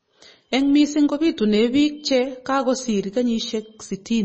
Eng mising ko bitunee pik che kakosir kenyishek sitini.